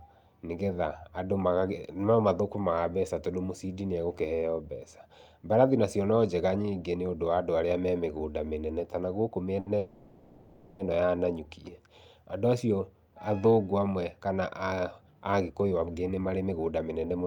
nĩgetha andũ magagĩ no mathũkũmaga mbeca tondũ mũcindi nĩegũkĩheo mbeca. Mbararhi nacio nĩ njega ningĩ nĩ ũndũ wa andũ arĩa me mĩgũnda mĩnene, ta nagũkũ mĩena ĩno ya Nanyuki, andũ acio, athũngũ amwe kana Agĩkũyũ angĩ nĩ marĩ mĩgũnda mĩnene